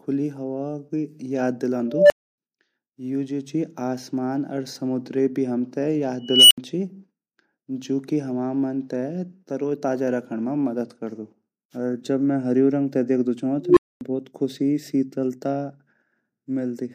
खुली हवा की याद डिलांदु यु जु ची आसमान अर समुद्रे भी हमते याद ची जु की हमा मन ते तरो ताज़ा राखंड मा मदद करदु अर जब नीला रंग ते देख्दु छो भोत ख़ुशी अर शीतलता मिलदी।